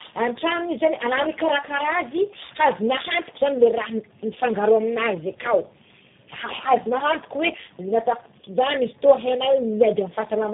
ana mikarakara azy azonao hantoka zagny le raha mifangaro anazy aka ahazonao antoko oe za misy fotoagna hena miady amign'ny fahasalamanana